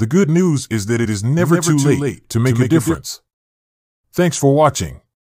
The good news is that it is never too late to make a difference. Thanks for watching.